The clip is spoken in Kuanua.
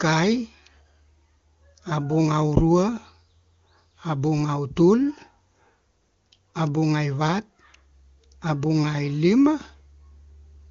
tikai, a bung aurua, a bung autul, a bung aivat, a bung ailima,